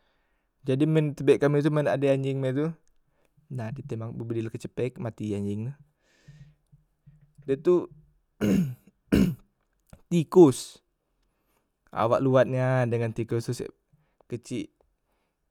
jadi men tebek kami men ade anjeng mek tuh na kite mampu beli kelu cepek mati anjeng tu da tu tikos awak luwat nian dengan tikos se suk kecik,